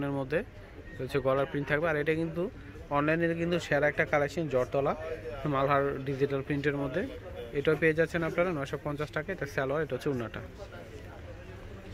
মধ্যে হচ্ছে গলার প্রিন্ট থাকবে আর এটা কিন্তু অনলাইনে কিন্তু সেরা একটা কালেকশন জরতলা মালহার ডিজিটাল প্রিন্টের মধ্যে এটাও পেয়ে যাচ্ছেন আপনারা নয়শো পঞ্চাশ টাকা এটা স্যালোয়ার এটা হচ্ছে উনাটা